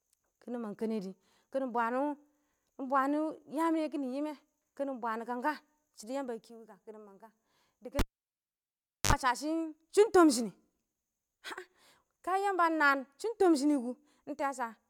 kɪnɪ mang kɛnɛdɪ kɪnɪ bwaan bwaan yaan yɛ kɪ nɪ yɪm mɛ, kɪnɪ bwaan kan ka shɪdɔ yamba a kɛ wɪ ka kɪnɪ mang k dɪ kɪnɪ a sha shɪ shɪ ɪng toom shɪnɪ ha a ka yamba a naan shɪn toom shɪnɪ kʊ, ɪng tɛ shɔ a sha